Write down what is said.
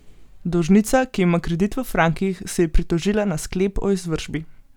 Dolžnica, ki ima kredit v frankih, se je pritožila na sklep o izvršbi.